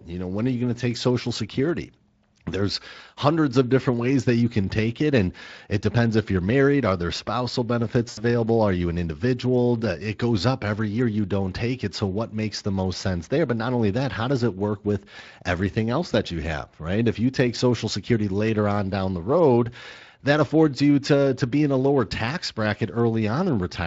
You know, when are you going to take Social Security? there's hundreds of different ways that you can take it and it depends if you're married are there spousal benefits available are you an individual it goes up every year you don't take it so what makes the most sense there but not only that how does it work with everything else that you have right if you take social security later on down the road that affords you to to be in a lower tax bracket early on in retirement